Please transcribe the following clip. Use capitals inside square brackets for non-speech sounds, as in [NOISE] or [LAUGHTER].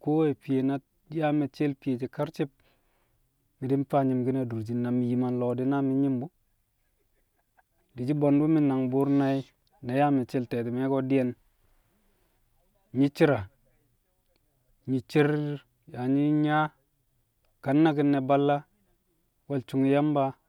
nkuwowe fiye, na me̱cce̱l fiye she̱ karci̱b, mi̱ di̱ mfaa nyi̱mki̱n adurshin na mi̱ yim a nlo̱o̱ di̱ na mi̱ nyi̱m bu̱. Di̱shɪ bwe̱ndu̱ mi̱ nangbu̱u̱r nai̱ [NOISE] na yaa me̱cce̱l te̱ti̱me̱ ko̱ di̱yẹn, nyi̱ shi̱ra nyi̱ cer yaa nyi̱ yaa ka naki̱n nẹ balla, wẹl su̱ng Yamba